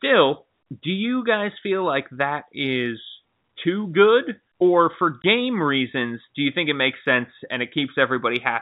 Still, do you guys feel like that is too good? Or for game reasons, do you think it makes sense and it keeps everybody happy